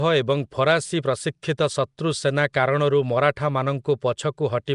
ଏବଂ ଫରାସୀ ପ୍ରଶିକ୍ଷିତ ଶତ୍ରୁ ସେନା କାରଣରୁ ମରାଠାମାନଙ୍କୁ ପଛକୁ